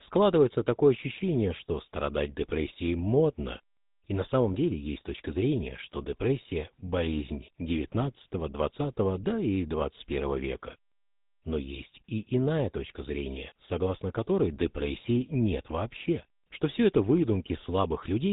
Складывается такое ощущение, что страдать депрессией модно, и на самом деле есть точка зрения, что депрессия – болезнь 19, 20, да и 21 века. Но есть и иная точка зрения, согласно которой депрессии нет вообще что все это выдумки слабых людей,